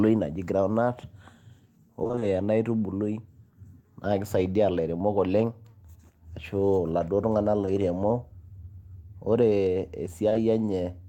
naji ground nut, ore ena aitubului naa kisaidia ilairemok oleng ashu iladuo tung'anak loiremo ore esiai enye